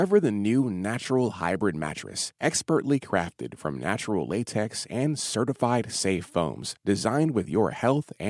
the new natural hybrid mattress, expertly crafted from natural latex and certified safe foams, designed with your health